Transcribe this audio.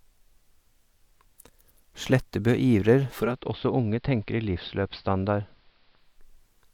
Slettebø ivrer for at også unge tenker livsløpsstandard.